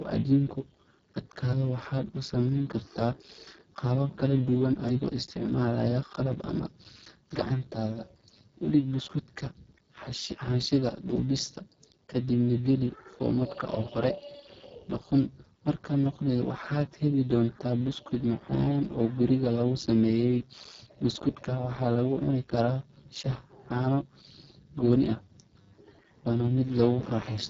cajiinku adkaado waxaad u samayn kartaa qaabab kala duwan adigoo isticmaalaya qalab ama gacantaada. U dhig buskudka xaashida dubista kadibna geli foornada oo horey loo kululeeyay heer kul dhexdhexaad ah, kuna daa ilaa ay ka noqdaan dahabi. Markay qaboojaan waxaad heli doontaa buskud macaan oo guriga lagu sameeyay. Buskudka waxaa lagu cuni karaa shaah, caano ama si gooni ah. Waa fudud yahay waana mid lagu raaxaysto.